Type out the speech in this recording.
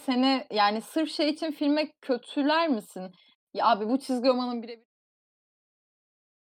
seni yani sırf şey için filme kötüler misin? Ya abi bu çizgi romanın birebir aynısı değil çok kötü çekmişler.